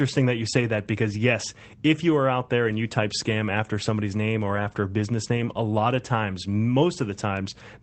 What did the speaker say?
interesting that you say that because, yes, if you are out there and you type scam after somebody's name or after a business name, a lot of times, most of the times,